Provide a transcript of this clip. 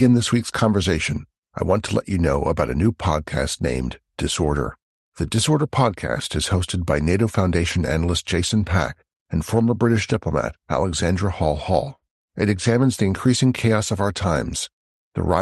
this week's conversation, I want to let you know about a new podcast named Disorder. The Disorder podcast is hosted by NATO Foundation analyst Jason Pack and former British diplomat Alexandra Hall Hall. It examines the increasing chaos of our times, the rise